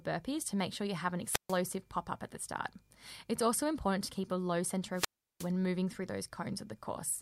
burpees to make sure you have an explosive pop up at the start. It's also important to keep a low centre when moving through those cones of the course.